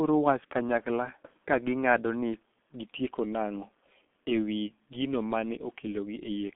wach kanyakla ka ging'ado ni gitieko nang'o ewi gino mane okelo gi e iye